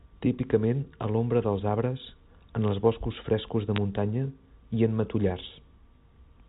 Típicament a l'ombra dels arbres en els boscos frescos de muntanya i en matollars.